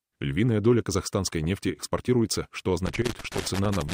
Львиная доля казахстанской нефти экспортируется, что означает, что цена на